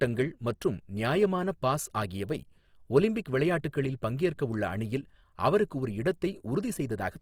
ஓட்டங்கள் மற்றும் நியாயமான பாஸ் ஆகியவை ஒலிம்பிக் விளையாட்டுகளில் பங்கேற்க உள்ள அணியில் அவருக்கு ஒரு இடத்தை உறுதி செய்ததாகத்